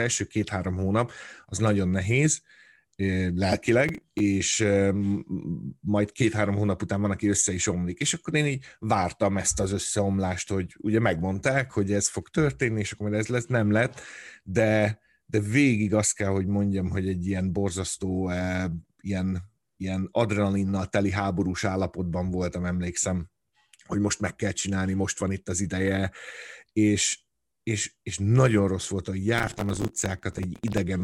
első két-három hónap az nagyon nehéz, lelkileg, és majd két-három hónap után van, aki össze is omlik. És akkor én így vártam ezt az összeomlást, hogy ugye megmondták, hogy ez fog történni, és akkor majd ez lesz, nem lett, de de végig azt kell, hogy mondjam, hogy egy ilyen borzasztó, eh, ilyen, ilyen adrenalinnal teli háborús állapotban voltam, emlékszem, hogy most meg kell csinálni, most van itt az ideje, és, és, és nagyon rossz volt, hogy jártam az utcákat egy idegen